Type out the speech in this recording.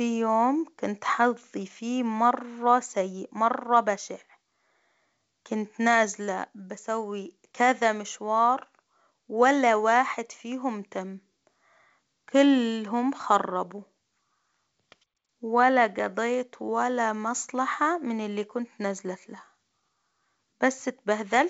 في يوم كنت حظي فيه مرة سيء، مرة بشع، كنت نازلة بسوي كذا مشوار، ولا واحد فيهم تم، كلهم خربوا، ولا قضيت ولا مصلحة من اللي كنت نازله لها، بس اتبهدلت